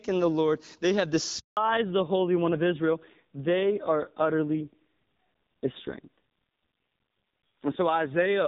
the Lord. They have despised the Holy One of Israel. They are utterly estranged. And so Isaiah